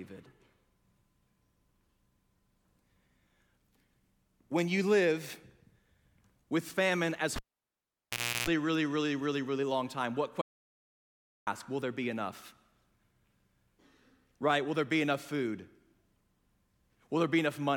David. When you live with famine as really, really, really, really long time, what ask? Will there be enough? Right? Will there be enough food? Will there be enough